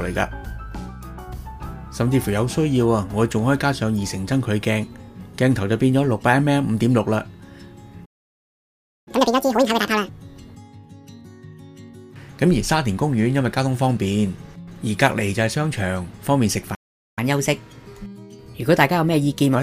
嚟噶。甚至乎有需要啊，我仲可以加上二成真距鏡，鏡頭就變咗六百 mm 五點六啦。咁就變咗一支好輕巧嘅大炮啦。咁而沙田公園因為交通方便，而隔離就係商場，方便食飯休息。如果大家有咩意見或